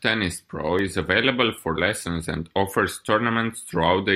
tennis pro is available for lessons and offers tournaments throughout the